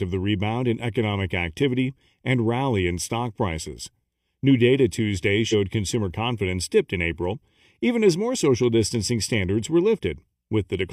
of the rebound in economic activity and rally in stock prices. New data Tuesday showed consumer confidence dipped in April, even as more social distancing standards were lifted with the